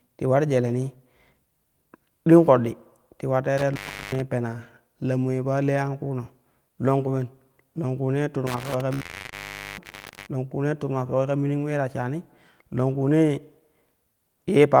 ti ular jelenii ɗing ƙoɗɗi ti ulari terei pena lamoo ye pa le ankuuno longku ulen, longƙuunee turmaa longkuunee foki ƙaa ulee ta shaani, longƙuunee ye